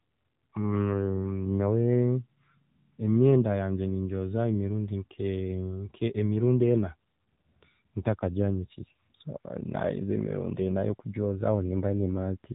nyowe emyenda yangye ningyoza emirundi nke- nk’emirundi ena ntakagyanikire so naahisa emirundi ena y’okugyoza aho nimba niimanya nti